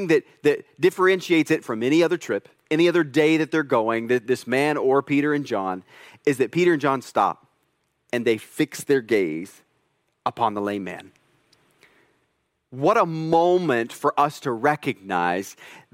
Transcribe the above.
that, that differentiates it from any other trip, any other day that they're going, that this man or Peter and John, is that Peter and John stop and they fix their gaze upon the lame man. What a moment for us to recognize